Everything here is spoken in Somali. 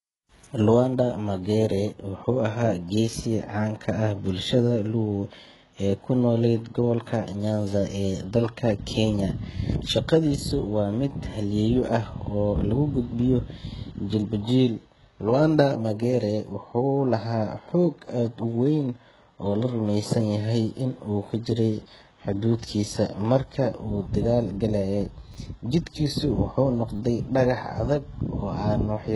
Lawanda Magere wuxuu ahaa geesi caan ka ah bulshada Luo ee ku noolayd gobolka Nyanza ee dalka Kenya. Sheekadiisu waa mid halyeeyo ah oo lagu gudbiyo jiilba jiil. Lawanda Magere wuxuu lahaa xoog aad u weyn oo la rumeysan yahay inuu ku jiray hadhuudhkiisa. Marka uu dagaal galayay, jidhkiisu wuxuu noqday dhagax adag oo aan